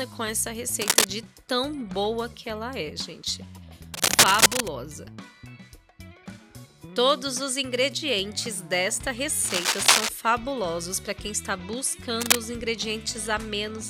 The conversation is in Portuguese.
com essa receita de tão boa que ela é, gente. Fabulosa! Todos os ingredientes desta receita são fabulosos para quem está buscando os ingredientes a menos